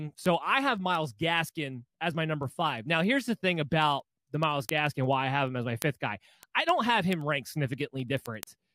So I have Myles Gaskin as my number five. Now, here's the thing about the Myles Gaskin, why I have him as my fifth guy. I don't have him ranked significantly different